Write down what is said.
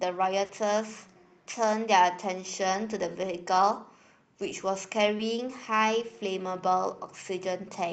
the rioters turned their attention to the vehicle which was carrying high flammable oxygen